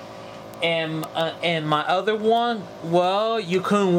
And, uh, and my other one, well, you couldn't